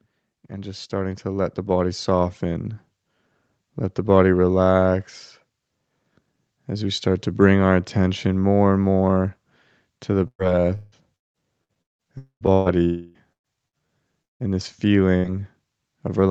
and just starting to let the body soften. Let the body relax as we start to bring our attention more and more to the breath body and this feeling of